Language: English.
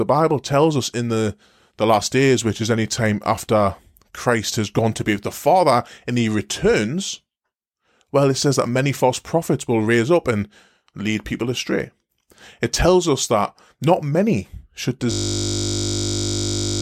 the Bible tells us in the the last days, which is any time after Christ has gone to be with the Father and he returns, well, it says that many false prophets will raise up and lead people astray. It tells us that not many should desire